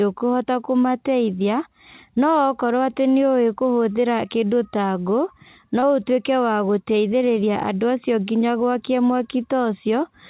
ndũkũhota kũmateithia, no wakorwo atĩ nĩũĩ kũhũthĩra kĩndũ ta ngũ, no ũtuĩke wa gũteithĩrĩria andũ acio nginya gwakia mwaki ta ũcio,